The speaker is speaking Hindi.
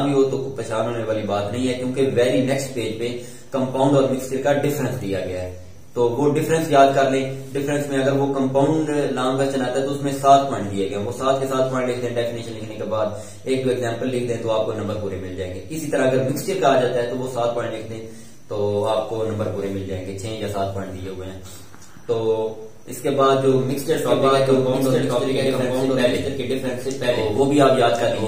भी हो तो परेशान होने वाली बात नहीं है क्योंकि वेरी नेक्स्ट पेज पे कंपाउंड और मिक्सचर का डिफरेंस दिया गया है तो वो डिफरेंस याद कर लें डिफरेंस में अगर वो कंपाउंड लॉन्ग क्वेश्चन आता है तो उसमें सात पॉइंट दिए गए वो सात के सात पॉइंट लिख दें डेफिनेशन लिखने के बाद एक दो एग्जाम्पल लिख दें तो आपको नंबर पूरे मिल जाएंगे इसी तरह अगर मिक्सचर का आ जाता है तो वो सात पॉइंट लिख दें तो आपको नंबर पूरे मिल जाएंगे छह या सात पॉइंट दिए हुए हैं तो इसके बाद जो मिक्सचर टॉपिक है कंपाउंड और मिक्सचर के डिफरेंस से पहले तो वो भी आप याद कर